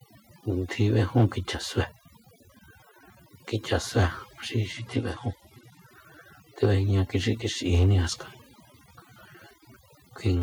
tjib'ejun kicha sue kicha sue xi tjib'ejun tjib'ejña kix'ikix'i jaskan